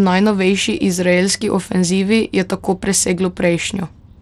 najnovejši izraelski ofenzivi je tako preseglo prejšnjo.